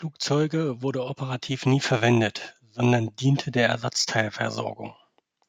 Flugzeuge wurde operativ nie verwendet, sondern diente der Ersatzteilversorgung.